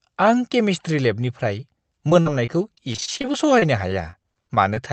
आं केमिस्ट्रि लेबनिफ्राय मोनामनायखौ इसेबो सहायनो हाया! मानोथाय!